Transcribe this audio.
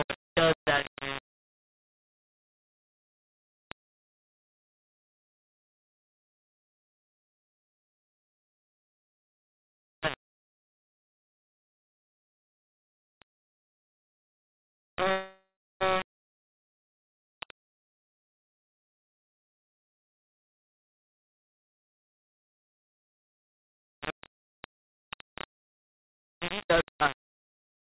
the duds out of here. Oh, I almost clicked. Alright, let's see. Um, there's one. okay. Oh, there's one. See, these duds, uh,